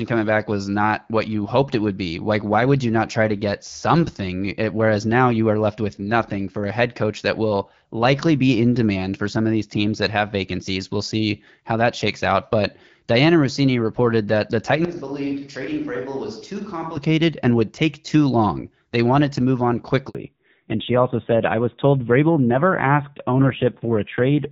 coming back was not what you hoped it would be? Like, why would you not try to get something? Whereas now you are left with nothing for a head coach that will likely be in demand for some of these teams that have vacancies. We'll see how that shakes out. But Dianna Russini reported that the Titans believed trading Vrabel was too complicated and would take too long. They wanted to move on quickly. And she also said, I was told Vrabel never asked ownership for a trade